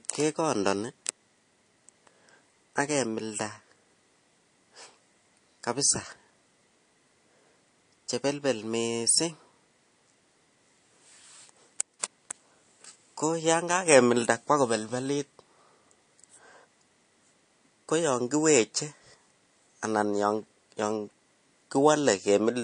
kekondoni am kemilda kabisa chebelbel mising, ko yoon kakemilda kwaa kobelbelit koyon kiweche Alan Yoon kiwole kemildo